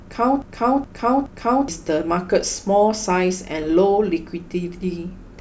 is the market's small size and low liquidity